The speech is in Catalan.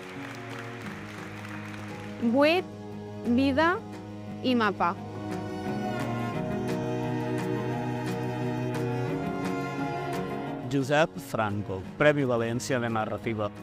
Vuit, vida i mapa. Josep Franco, Premi València de Narrativa.